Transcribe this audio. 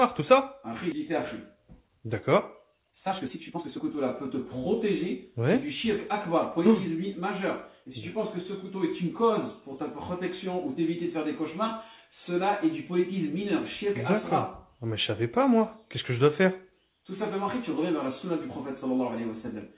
tout ça. Ahri, utilité, Ahri. D'accord. Sache que si tu penses que ce couteau-là peut te protéger, c'est du shirk akbar, polythéisme majeur. Et si tu penses que ce couteau est une cause pour ta protection ou t'éviter de faire des cauchemars, cela est du poétisme mineur, shirk asra. Ah, mais je savais pas, moi. Qu'est-ce que je dois faire tout simplement, tu reviens vers la sunna du prophète sallallahu alayhi wa sallam.